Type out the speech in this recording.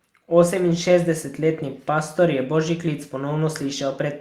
Oseminšestdesetletni pastor je božji klic ponovno slišal pred